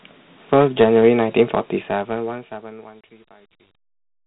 First January nineteen forty seven one seven one three five three